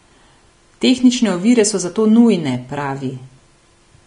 Tehnične ovire so zato nujne, pravi.